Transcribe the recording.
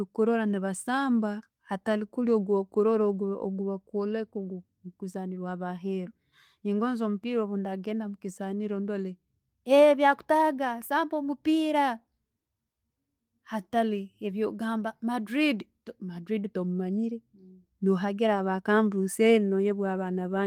gwendukurora ne basamba hatali guli kwebakwoleka aba kusanira abaheeru. Ningoza omupiira bwendagenda omukizaniiro ndore, eeh byakutuga, samba omupiira hatali ebyo'gamba madrid, madrid tomumanyire, no hagira aba